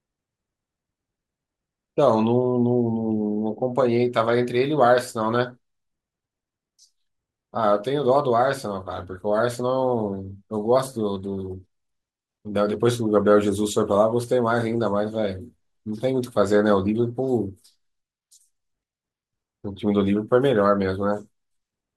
Não, não, não, não, não acompanhei. Tava entre ele e o Arsenal, né? Ah, eu tenho dó do Arsenal, cara, porque o Arsenal, eu gosto do, do... da- Depois que o Gabriel Jesus foi pra lá, eu gostei mais, ainda mais, velho. Não tem muito o que fazer, né? O Liverpool, o time do Liverpool é melhor mesmo, né?